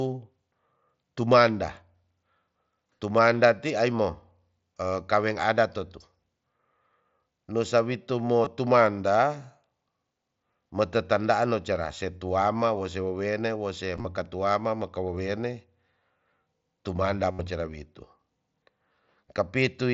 tumanda tumanda ti aimo kaweng adat totu no sawi tumo tumanda mete tandaan no cera se tuama wo se wowene tumanda ccerewitu kapitu